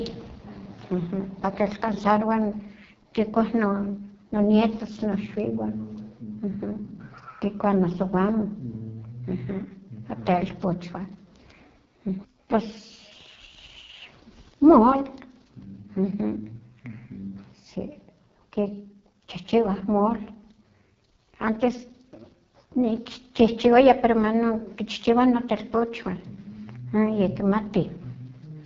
Pa que alcanzarowa kikuah nonietos, noxwiwah, kikua nosiwamoh, notelpochwah. Pos mol, sí, kichihchiwah mol, antes nikchihchiwaya pero manon kichihchiwah notekpochwah, no yikimatih,